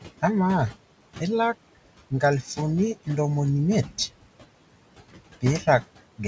Ama ilak $250,000 pirak